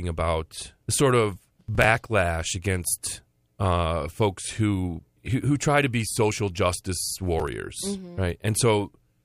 about the sort of backlash against uh, folks who, who, who try to be social justice warriors, mm-hmm. right? And so